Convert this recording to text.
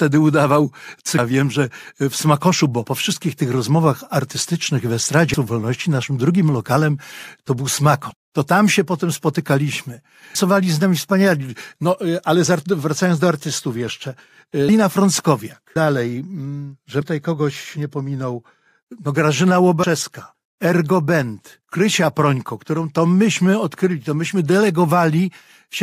wtedy udawał cygana. Wiem, że w Smakoszu, bo po wszystkich tych rozmowach artystycznych w Estradzie Placu Wolności, naszym drugim lokalem, to był Smakosz to tam się potem spotykaliśmy. współpracowali z nami wspaniali, no y, ale wracając do artystów jeszcze, y, Halina Frąckowiak. Dalej, mm, żebym tutaj kogoś nie pominął, no Grażyna Łobaszewska. Ergo Bend, Krysia Prońko, którą to myśmy odkryli, to myśmy delegowali w